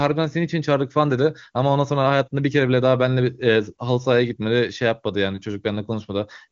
harbiden senin için çağırdık falan dedi. Ama ondan sonra hayatında bir kere bile daha benimle bir, e, halı sahaya gitmedi. Şey yapmadı yani çocuk benimle konuşmadı.